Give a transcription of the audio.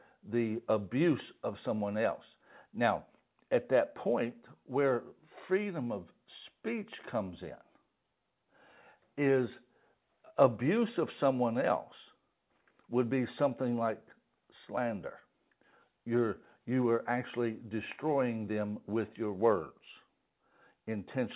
the abuse of someone else. Now, at that point where freedom of speech comes in is abuse of someone else would be something like slander. You're, you are actually destroying them with your words intentionally